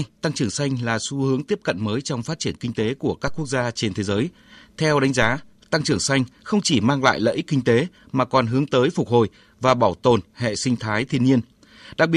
tăng trưởng xanh là xu hướng tiếp cận mới trong phát triển kinh tế của các quốc gia trên thế giới. Theo đánh giá, tăng trưởng xanh không chỉ mang lại lợi ích kinh tế mà còn hướng tới phục hồi và bảo tồn hệ sinh thái thiên nhiên. Đặc